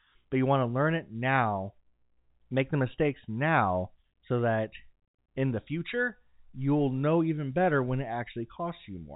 But you want to learn it now, make the mistakes now so that in the future you'll know even better when it actually costs you more.